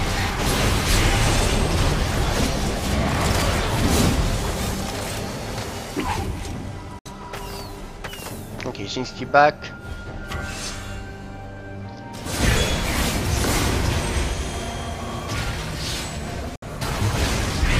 Krasinski back.